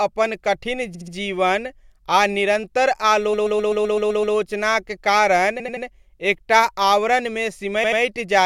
अपन कठिन जीवन आ निरन्तर आलोचनाक कारण एकटा आवरणमे सिमटि